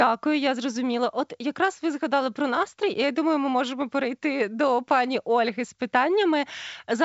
Дякую, я зрозуміла. От якраз ви згадали про настрій, і я думаю, ми можемо перейти до пані Ольги з питаннями.